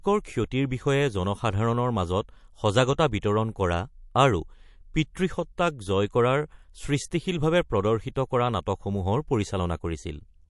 ক্ষতিৰ বিষয়ে জনসাধাৰণৰ মাজত সজাগতা বিতৰণ কৰা আৰু পিতৃসত্তাক জয় কৰাৰ সৃষ্টিশীলভাৱে প্ৰদৰ্শিত কৰা নাটকসমূহৰ পৰিচালনা কৰিছিল।